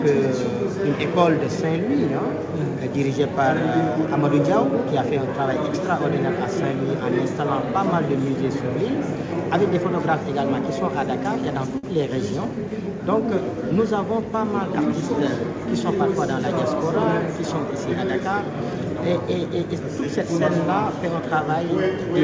euh, une école de Saint-Louis, hein, mm. dirigée par euh, Amadou Diaw, qui a fait un travail extraordinaire à Saint-Louis en installant pas mal de musées sur l'île, avec des photographes également qui sont à Dakar et dans toutes les régions. Donc nous avons pas mal d'artistes qui sont parfois dans la diaspora, qui sont ici à Dakar et, toute cette scène-là fait un travail